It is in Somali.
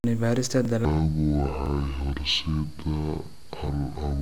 Cilmi-baarista dalaggu waxay horseeddaa